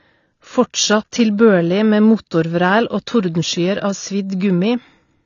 Fortsatt tilbørlig med motorvræl og tordenskyer av svidd gummi.